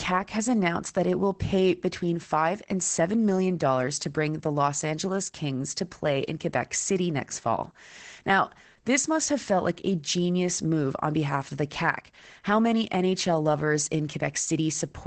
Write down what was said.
CAQ has announced that it will pay between five and seven million dollars to bring the Los Angeles Kings to play in Quebec City next fall. Now, this must have felt like a genius move on behalf of the CAQ. How many NHL lovers in Quebec City support